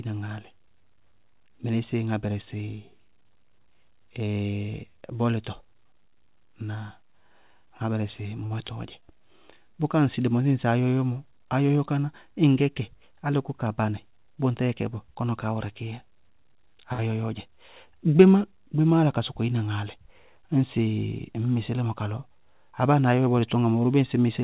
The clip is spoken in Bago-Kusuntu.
ina ŋaalɛ mɔɔ mɩnísíɩ ŋá bɛrɛsɩ ɛɛɛ bɔlɩtɔ, ŋná? Ŋá bɛrɛsɩ mɔɛtɔ. Ŋnáa? Bʋká ñŋsɩ dɩ mɔsɩ ŋsɩ áyɔyɔ mɔ, áyɔyɔ káná ñŋ gɛkɛ, álɩ kʋ kaa banɩ ñŋ tá yɛ kɛ bɔɔ káná wɛ kaá wɛrɛkííyá. Gbémá, gbémáá yála ka sɔkɔ ina ŋaalɛ, bíɩ ŋsɩ ŋñ mɩsí límɔ kalɔ, abáa na áyɔyɔ róó sɔkɔwá mɔɔ bíɩ ŋsɩ ŋñ mɩsí